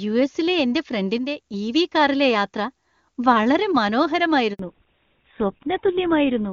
യു.എസി.ലെ എന്‍റെ ഫ്രണ്ടിന്‍റെ E. V .കാറിലെ യാത്ര വളരെ മനോഹരമായിരുന്നു, സ്വപ്നതുല്യമായിരുന്നു.